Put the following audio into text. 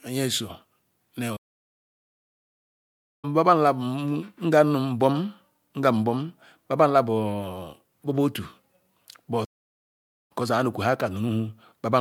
Nyesom neh- bu balu la abor ngam nu mbom ngam mbom la bu otu but ayi noh ku nhekam nu nu bu